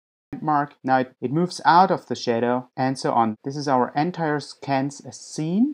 landmark. Now it, it moves out of the shadow and so on. This is our entire scans as seen